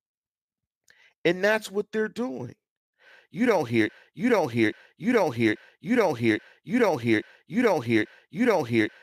And that's what they're doing. You don't hear